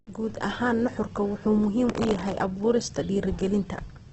Guud ahaan, nuxurku wuxuu muhiim u yahay abuurista dhiirigelinta.